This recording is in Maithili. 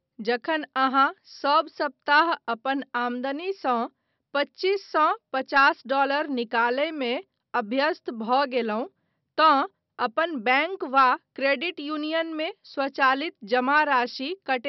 जखन अहाँ सब सप्ताह अपन आमदनीसँ पच्चीस सँ पचास डॉलर निकालयमे अभ्यस्त भऽ गेलहुँ तँ अपन बैङ्क वा क्रेडिट यूनियन मे स्वचालित जमा राशि